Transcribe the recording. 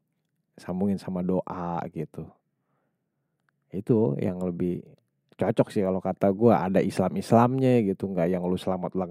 sama doa, gitu. Itu yang lebih cocok sih, kalau kata gue. Ada islam islamnya, gitu. Gak yang lu selamat ulang